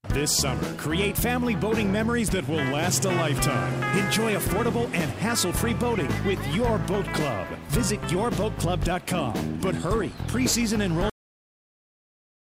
This summer, create family boating memories that will last a lifetime. Enjoy affordable and hassle free boating with your boat club. Visit yourboatclub.com. But hurry, preseason enrollment Your